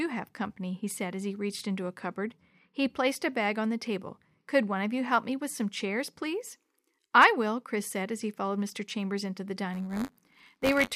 have company, he said as he reached into a cupboard. He placed a bag on the table. Could one of you help me with some chairs, please? I will, Chris said as he followed Mr. Chambers into the dining room. They returned